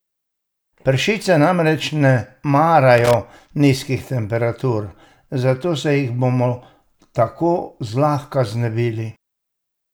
Pršice namreč ne marajo nizkih temperatur, zato se jih bomo tako zlahka znebili.